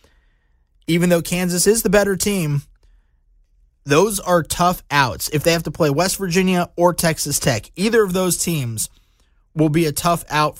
Even though Kansas is the better team, those are tough outs. If they have to play West Virginia or Texas Tech, either of those teams will be a tough out